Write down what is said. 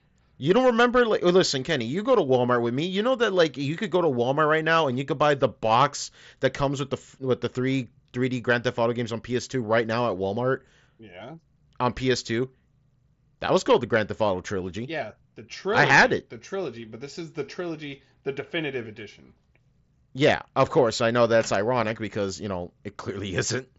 You don't remember like oh, listen, Kenny, you go to Walmart with me. You know that like you could go to Walmart right now and you could buy the box that comes with the with the 3 3D Grand Theft Auto games on PS2 right now at Walmart. Yeah. On PS2. That was called the Grand Theft Auto trilogy. Yeah, the trilogy. I had it. The trilogy, but this is the trilogy, the definitive edition. Yeah, of course. I know that's ironic because, you know, it clearly isn't.